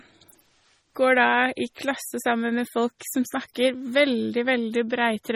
går da i klasse sammen med folk som snakker veldig, veldig brei-trønder.